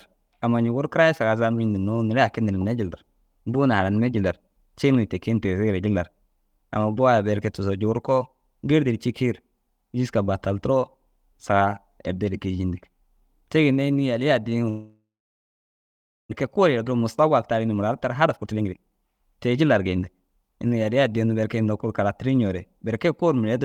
amma ñugurukura i saga zam ñintinnoo naara haki nirenne jillar bûu na haranimme jillar cêniŋi ni ti kee ni tisigire jillar amma ba- i berke tigisoo jugurukugoo gêrdir cikii ru jîska bataltiroo saga adir kîijintig. Te ginna înni? Yalii addii hun, berke kuu ru yerciroo mustagbal tarii ni mura ru tar hadaf « kurtum » yiŋire te- i jillar gende. Unnu yaliya addii unnu berke inda kuu karatirii ñoore berke kuu ru mire u duro